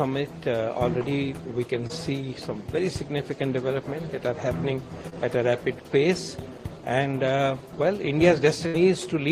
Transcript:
summit uh, already we can see some very significant development that are happening at a rapid pace. And uh, well, India's destiny is to lead